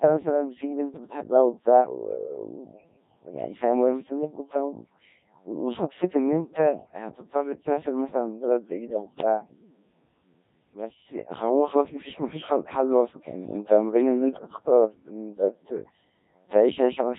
مثلا في بنت بتحبها وبتاع و... يعني فاهم وهي مستنيك وبتاع و- وصدفة إن أنت هتضطر تسافر مثلا بلد بعيدة وبتاع بس هو خلاص مفيش مفيش خل- حل وسط يعني انت ما بين ان انت تختار ان انت ت- تعيش عيشة مثلا